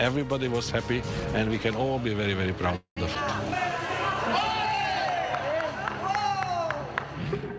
everybody was happy, and we can all be very, very proud of it.